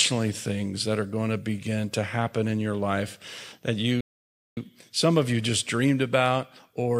things that are going to begin to happen in your life that you some of you just dreamed about or